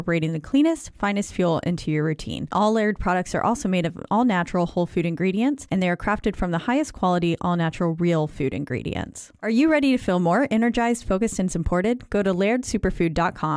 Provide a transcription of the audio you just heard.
the cleanest, finest fuel into your routine. All Laird products are also made of all natural whole food ingredients, and they are crafted from the highest quality, all natural real food ingredients. Are you ready to feel more energized, focused, and supported? Go to lairdsuperfood.com